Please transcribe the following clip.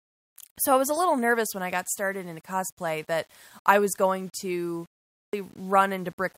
So I was a little nervous when I got started in cosplay that I was going to run into brick